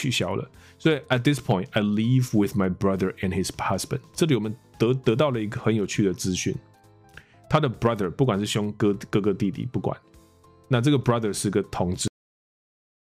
消了。所以 at this point, I leave with my brother and his husband。这里我们得得到了一个很有趣的资讯，他的 brother 不管是兄哥哥哥弟弟不管，那这个 brother 是个同志，